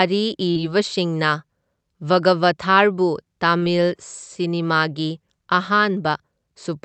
ꯄꯨꯋꯥꯔꯤ ꯏꯔꯤꯕꯁꯤꯡꯅ ꯚꯒꯕꯊꯥꯔꯕꯨ ꯇꯥꯃꯤꯜ ꯁꯤꯅꯦꯃꯥꯒꯤ ꯑꯍꯥꯟꯕ